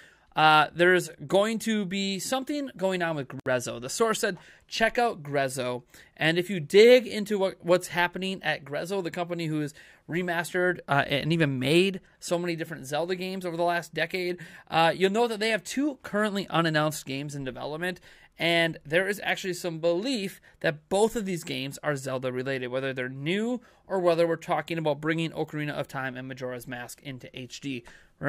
Uh, there's going to be something going on with Grezzo. The source said, check out Grezzo. And if you dig into what, what's happening at Grezzo, the company who has remastered uh, and even made so many different Zelda games over the last decade, uh, you'll know that they have two currently unannounced games in development. And there is actually some belief that both of these games are Zelda related, whether they're new or whether we're talking about bringing Ocarina of Time and Majora's Mask into HD.